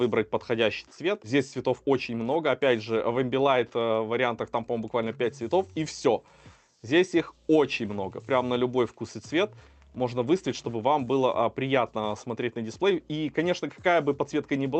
выбрать подходящий цвет. Здесь цветов очень много. Опять же, в Ambilight э, вариантах там, по-моему, буквально 5 цветов и все. Здесь их очень много, прям на любой вкус и цвет можно выставить, чтобы вам было а, приятно смотреть на дисплей. И, конечно, какая бы подсветка ни была,